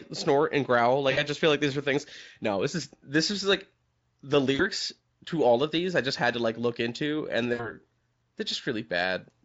snort and growl. Like I just feel like these are things. No, this is this is like the lyrics to all of these. I just had to like look into, and they're they're just really bad.